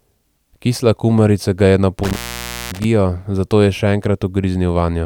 Kisla kumarica ga je napolnila energijo, zato je še enkrat ugriznil vanjo.